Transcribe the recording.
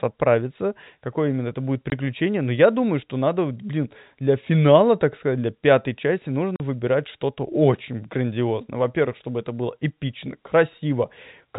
отправится, какое именно это будет приключение. Но я думаю, что надо, блин, для финала, так сказать, для пятой части нужно выбирать что-то очень грандиозное. Во-первых, чтобы это было эпично, красиво,